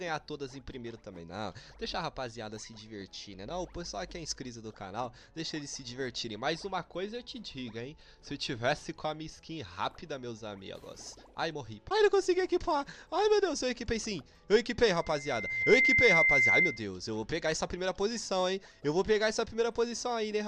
ganhar todas em primeiro também, não. Deixa a rapaziada se divertir, né? Não, o pessoal que é inscrito do canal, deixa eles se divertirem. Mais uma coisa eu te digo, hein? Se eu tivesse com a minha skin rápida, meus amigos. Ai, morri. Ai, não consegui equipar. Ai, meu Deus, eu equipei sim. Eu equipei, rapaziada. Eu equipei, rapaziada. Ai, meu Deus, eu vou pegar essa primeira posição, hein. Eu vou pegar essa primeira posição aí, né,